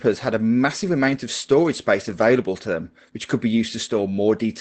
had a massive amount of storage space available to them, which could be used to store more detailed